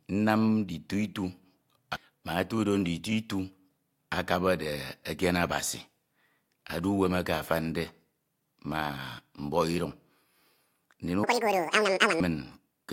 nnam ndito ito, mak etudo ndito ito akabade ekiene Abasi. Edu uwẹm eke afande ma ngbọhọ iduñ. Ndin ukwọrọ iko oro amam, anwan min ke